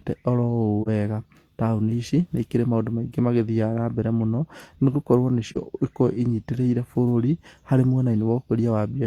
oro ũũ wega, taũni ici nĩ ikĩrĩ maũndũ maingĩ magĩthiaga na mbere mũno, nĩ gũkorwo nĩcio igĩkoragwo inyitĩrĩire bũrũri, harĩ mwenainĩ wa ũkũria wa